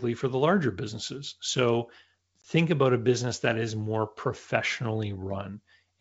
for the larger businesses. So think about a business that is more professionally run.